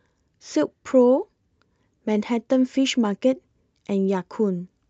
Silkpro Manhattan Fish Market and Ya Kun